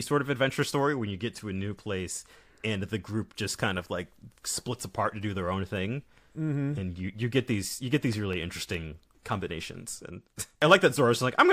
sort of adventure story when you get to a new place and the group just kind of like splits apart to do their own thing. Mm-hmm. And you you get these you get these really interesting combinations. And I like that Zoro's like I'm